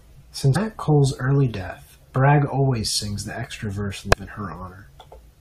Since MacColl's early death, Bragg always sings the extra verse live in her honour.